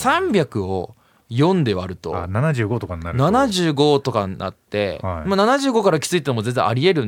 を4で割ると75とかになると75とかになって、はい、まあ、75からきついってのも全然ありえるん